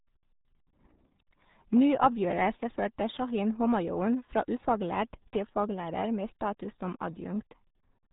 Ny avgjørelse førte Shahin Homayoun fra ufaglært til faglærer med status som adjunkt.